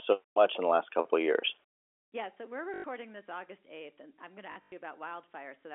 so much in the last couple of years. Yeah, so we're recording this August 8th, and I'm going to ask you about wildfire. So